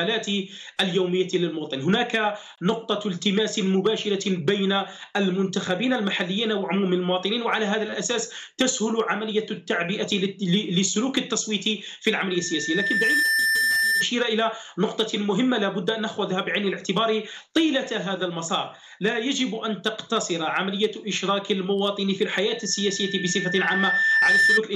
اليومية للمواطن هناك نقطة التماس مباشرة بين المنتخبين المحليين وعموم المواطنين وعلى هذا الأساس تسهل عملية التعبئة للسلوك التصويتي في العملية السياسية لكن دعيني أختي الكريمة أن أشير إلى نقطة مهمة لابد أن نأخذها بعين الاعتبار طيلة هذا المسار لا يجب أن تقتصر عملية إشراك المواطن في الحياة السياسية بصفة عامة عامة على السلوك